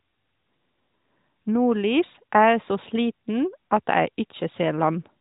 Nordlys, æ e så sliten at æ ikkje ser land.